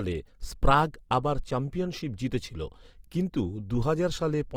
সালে, স্প্রাগ আবার চ্যাম্পিয়নশিপ জিতেছিল। কিন্তু দুহাজার সালে